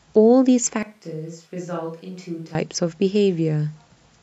all these factors result in two types of behaviour